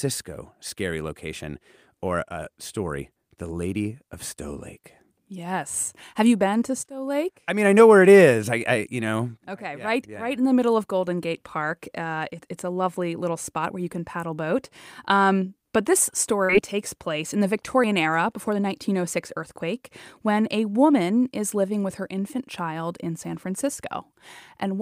Francisco scary location or a story, the Lady of Stowe Lake. Yes. Have you been to Stowe Lake? I mean, I know where it is. I, I you know. Okay, yeah, right, yeah. right in the middle of Golden Gate Park. Uh, it, it's a lovely little spot where you can paddle boat. Um, but this story takes place in the Victorian era before the 1906 earthquake when a woman is living with her infant child in San Francisco. And